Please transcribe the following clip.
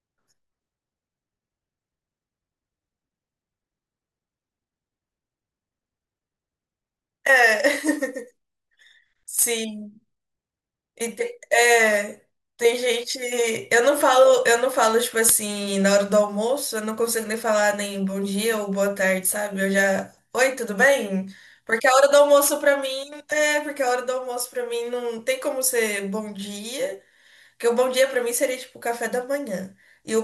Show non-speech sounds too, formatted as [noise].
É, [laughs] sim. E tem, é, tem gente. Eu não falo, eu não falo, tipo assim, na hora do almoço, eu não consigo nem falar nem bom dia ou boa tarde, sabe? Eu já. Oi, tudo bem? Porque a hora do almoço pra mim. É, porque a hora do almoço pra mim não tem como ser bom dia. Porque o bom dia pra mim seria tipo o café da manhã. E o